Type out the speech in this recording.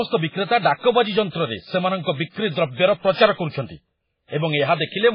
ବିକ୍ରେତା ଡାକବାଜି ଯନ୍ତ୍ରରେ ସେମାନଙ୍କ ବିକ୍ରି ଦ୍ରବ୍ୟର ପ୍ରଚାର କରୁଛନ୍ତି, ଏବଂ ଏହା ଦେଖିଲେ